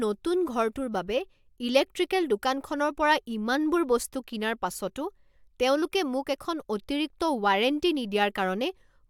নতুন ঘৰটোৰ বাবে ইলেক্ট্ৰিকেল দোকানখনৰ পৰা ইমানবোৰ বস্তু কিনাৰ পাছতো তেওঁলোকে মোক এখন অতিৰিক্ত ৱাৰেণ্টি নিদিয়াৰ কাৰণে